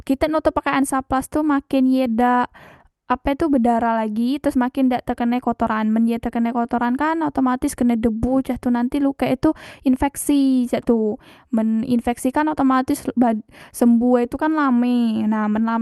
kitek notop pake hensaplas tu maken ye dak ape tu bedarah lagi teros maken dak tekene kotoran men ye tekene kotoran kan otomatis kene debu cak tu nanti lukek e tu infeksi cak tu men infeksi kan otomatis bat sembuhe tu kan lame nah men lame